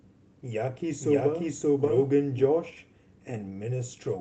Yaki Soba Rogan Josh and Minestrone